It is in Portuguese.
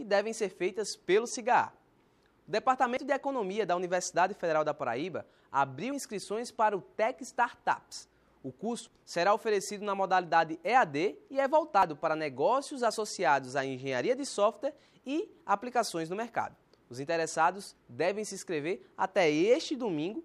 e devem ser feitas pelo CIGAA. O Departamento de Economia da Universidade Federal da Paraíba abriu inscrições para o Tech Startups, o curso será oferecido na modalidade EAD e é voltado para negócios associados à engenharia de software e aplicações no mercado. Os interessados devem se inscrever até este domingo